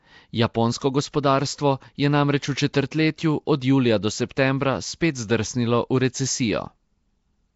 Japonsko gospodarstvo je namreč v četrtletju od julija do septembra spet zdrsnilo v recesijo.